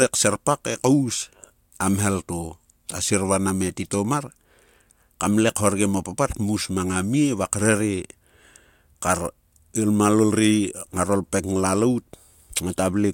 he kserpak e kaus, a mhel to. Ta sir vanam e titou mor kam le khorgem o papat kmus mang a mie va krere kar ilmalol ri ngaro lpek nglalaut ngata vle